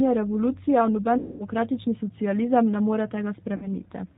revolucija, noben demokratični socializem ne more tega spremeniti.